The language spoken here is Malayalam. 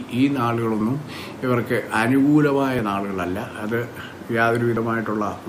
ഈ നാളുകളൊന്നും ഇവർക്ക് അനുകൂലമായ നാളുകളല്ല അത് യാതൊരു വിധമായിട്ടുള്ള